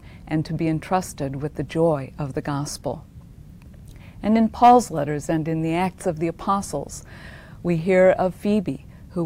and to be entrusted with the joy of the gospel. And in Paul's letters and in the Acts of the Apostles, we hear of Phoebe, who